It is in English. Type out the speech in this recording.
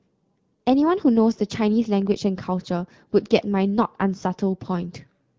anyone who knows the Chinese language and culture would get my not unsubtle point